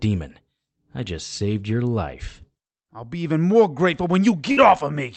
demon. I just saved your life. I'll be even more grateful when you get off of me.